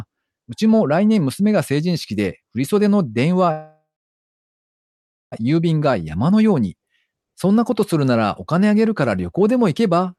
うちも来年娘が成人式で、振袖の電話、郵便が山のように。そんなことするならお金あげるから旅行でも行けば